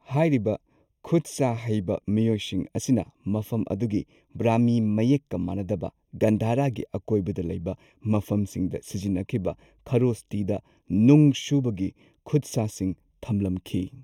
ꯍꯥꯏꯔꯤꯕ ꯈꯨꯠ ꯁꯥ ꯍꯩꯕ ꯃꯤꯑꯣꯏꯁꯤꯡ ꯑꯁꯤꯅ ꯃꯐꯝ ꯑꯗꯨꯒꯤ ꯕ꯭ꯔꯍꯃꯤ ꯃꯌꯦꯛꯀ ꯃꯥꯟꯅꯗꯕ, ꯒꯟꯙꯔꯥꯒꯤ ꯑꯀꯣꯏꯕꯗ ꯂꯩꯕ ꯃꯐꯝꯁꯤꯡꯗ ꯁꯤꯖꯤꯟꯅꯈꯤꯕ ꯈꯥꯔꯣꯁꯇꯤꯗ ꯅꯨꯡ ꯁꯨꯕꯒꯤ ꯈꯨꯠꯁꯥꯁꯤꯡ ꯊꯝꯂꯝꯈꯤ꯫